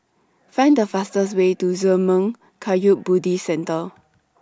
Find The fastest Way to Zurmang Kagyud Buddhist Centre